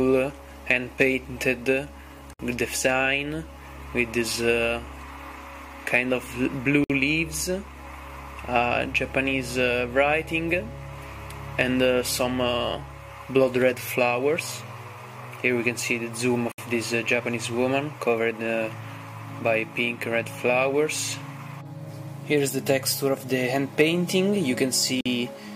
uh, hand painted uh, design with this uh, kind of blue leaves, Japanese writing, and some blood red flowers. Here we can see the zoom of this uh, Japanese woman covered uh, by pink red flowers. Here's the texture of the hand painting. You can see